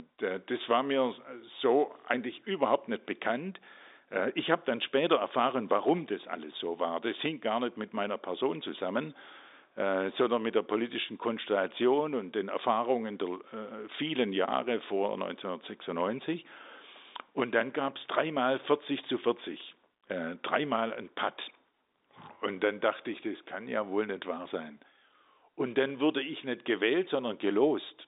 Und äh, das war mir so eigentlich überhaupt nicht bekannt. Äh, ich habe dann später erfahren, warum das alles so war. Das hing gar nicht mit meiner Person zusammen, äh, sondern mit der politischen Konstellation und den Erfahrungen der äh, vielen Jahre vor 1996. Und dann gab es dreimal 40 zu 40, äh, dreimal ein Patt. Und dann dachte ich, das kann ja wohl nicht wahr sein. Und dann wurde ich nicht gewählt, sondern gelost.